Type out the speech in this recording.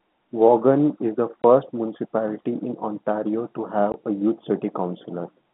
Vaughan is the first municipality in Ontario to have a Youth City Councillor.